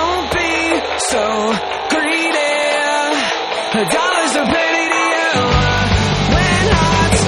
so